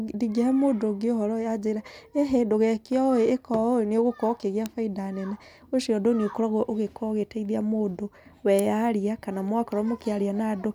ndingĩhe mũndũ ũngĩ ũhora anjĩre ĩhĩ ndũgeke ũũ ĩka ũũ nĩ ũgũkorwo ũkĩgĩa baida nene. Ũcio ũndũ nĩ ũkoragwo ũgĩkorwo ũgĩteithia mũndũ weyaria, kana mwakorwo mũkĩaria na andũ.